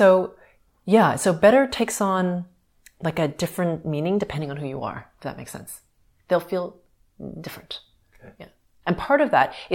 So, yeah, so better takes on like a different meaning depending on who you are. If that makes sense. They'll feel different. Okay. Yeah. And part of that